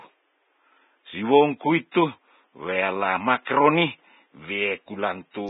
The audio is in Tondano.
siwongku itu weala makeroni wekulang